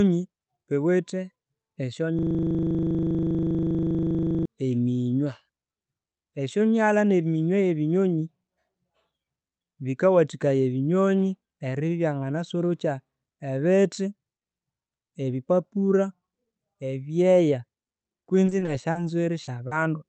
biwithe esyanyalha, eminywa. Esyanyalha ne minywe eya'benyonyi yikawathikaya eribya eyanganasorokya ebithi, esyambapura, ebyeya kwinzi nesyanzwiri sya bandu